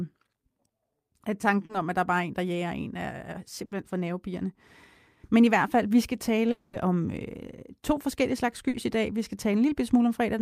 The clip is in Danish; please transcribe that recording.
at tanken om, at der bare er en, der jager en, er, er simpelthen for nervebierne. Men i hvert fald, vi skal tale øh, om øh, to forskellige slags skys i dag. Vi skal tale en lille smule om fredag